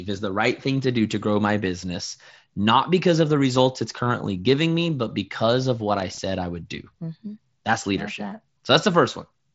is the right thing to do to grow my business, not because of the results it's currently giving me, but because of what I said I would do. Mm-hmm. That's leadership. That. So that's the first one.